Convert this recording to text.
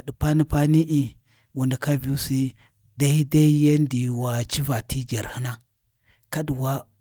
pani-pani’i wu ndaka Vyu si daidai yan di wa civa ti jarhina, kadi wa